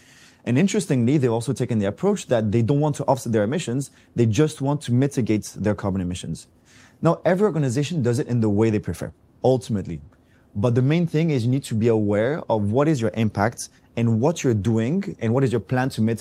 And interestingly, they've also taken the approach that they don't want to offset their emissions. They just want to mitigate their carbon emissions. Now, every organization does it in the way they prefer, ultimately. But the main thing is you need to be aware of what is your impact and what you're doing and what is your plan to